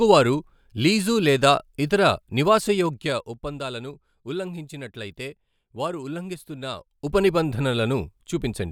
పొరుగువారు lease లేదా ఇతర నివాసయోగ్య ఒప్పందాలను ఉల్లంఘించినట్లయితే, వారు ఉల్లంఘిస్తున్న ఉపనిబంధనలను చూపించండి.